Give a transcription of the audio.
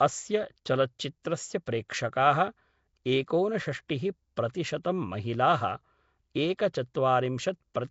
अस्य चलच्चित्रस्य प्रेक्षकाः एकोनषष्टिः प्रतिशतं महिलाः एकचत्वारिंशत्